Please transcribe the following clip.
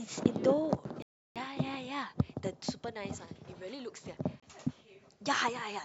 it's Indo yeah yeah yeah the super nice one it really looks sia yeah yeah yeah